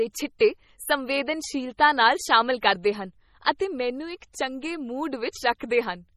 ਦੇ ਛਿੱਟੇ ਸੰਵੇਦਨਸ਼ੀਲਤਾ ਨਾਲ ਸ਼ਾਮਿਲ ਕਰਦੇ ਹਨ ਅਤੇ ਮੈਨੂੰ ਇੱਕ ਚੰਗੇ ਮੂਡ ਵਿੱਚ ਰੱਖਦੇ ਹਨ।